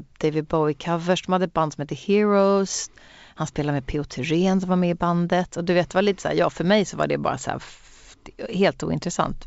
här David Bowie-covers, de hade band som hette Heroes. Han spelade med P.O. Thyrén som var med i bandet. Och du vet, det var lite så här, ja för mig så var det bara så här, helt ointressant.